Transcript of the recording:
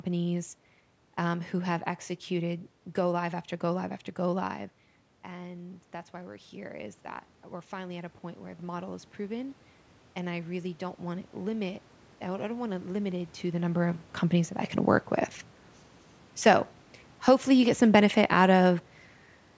companies um, who have executed go live after go live after go live. And that's why we're here is that we're finally at a point where the model is proven. And I really don't want it limit, I don't want it limited to the number of companies that I can work with. So hopefully you get some benefit out of